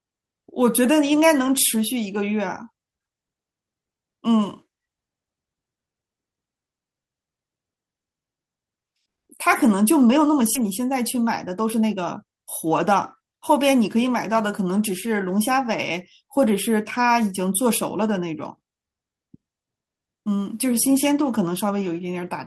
我觉得应该能持续一个月啊，嗯。它可能就没有那么新你现在去买的都是那个活的，后边你可以买到的可能只是龙虾尾，或者是它已经做熟了的那种。嗯，就是新鲜度可能稍微有一点点打